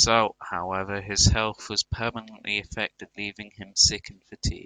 result, however, his health was permanently affected, leaving him sick and fatigued.